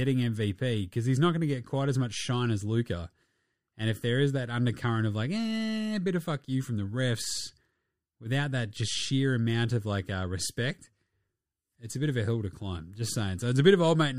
getting MVP because he's not going to get quite as much shine as Luka, and if there is that undercurrent of like, eh, a bit of fuck you from the refs, without that just sheer amount of like uh, respect. It's a bit of a hill to climb, just saying. So it's a bit of old mate,